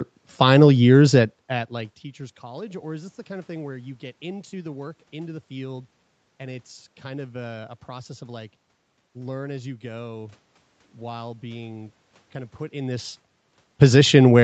final years at at like teachers college or is this the kind of thing where you get into the work into the field and it's kind of a, a process of like learn as you go while being kind of put in this position